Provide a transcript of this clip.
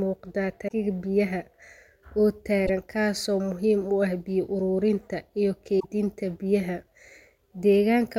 muuqda taankiga biyaha oo taagan kaaso muhiim u ah biyo aruurinta iyo keydinta deegankan